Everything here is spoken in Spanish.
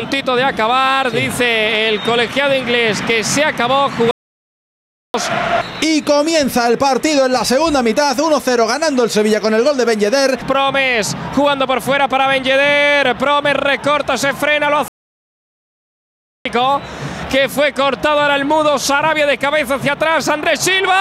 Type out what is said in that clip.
puntito de acabar, dice el colegiado inglés que se acabó, jugadores Y comienza el partido en la segunda mitad, 1-0 ganando el Sevilla con el gol de Ben Promes jugando por fuera para Ben Promes recorta, se frena, lo hace magnífico que fue cortado ahora el mudo. Sarabia de cabeza hacia atrás. Andrés